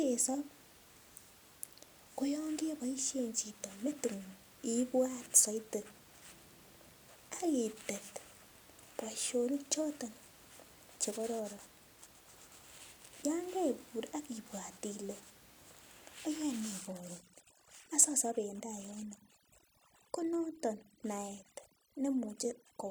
asikesob ko yon keboishe chito metingung iipwat saidi akitet boishinik choton chekororon yon keibur akipwat ile iyoene karon asiasop en tai yun ko noton naet neimuchei